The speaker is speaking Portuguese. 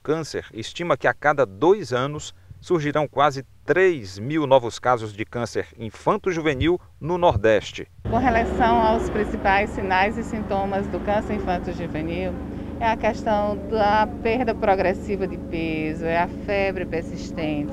Câncer estima que a cada dois anos surgirão quase 3 mil novos casos de câncer infanto-juvenil no Nordeste. Com relação aos principais sinais e sintomas do câncer infanto-juvenil, é a questão da perda progressiva de peso, é a febre persistente